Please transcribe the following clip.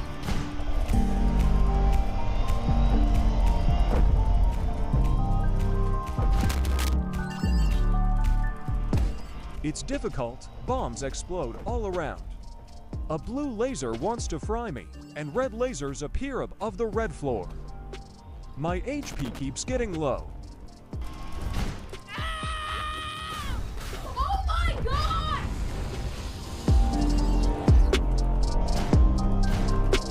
It's difficult, bombs explode all around. A blue laser wants to fry me, and red lasers appear above the red floor. My HP keeps getting low. Oh my